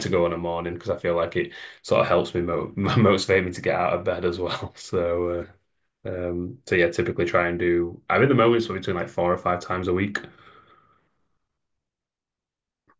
to go in the morning because I feel like it sort of helps me mo motivate me to get out of bed as well. So uh, um, so yeah, typically try and do. I'm in the moment, so between like four or five times a week.